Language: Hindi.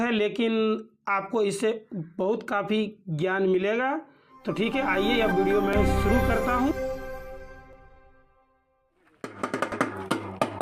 है लेकिन आपको इससे बहुत काफ़ी ज्ञान मिलेगा तो ठीक है आइए अब वीडियो मैं शुरू करता हूँ